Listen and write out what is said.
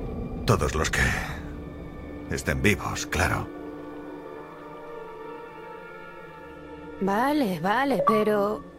Todos los que estén vivos, claro. Vale, vale, pero...